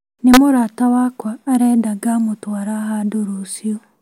Nĩ mũrata wakwa arenda ngamũtwara handũ rũciũ